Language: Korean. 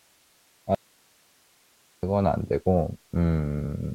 아, 그건 안 되고, 음,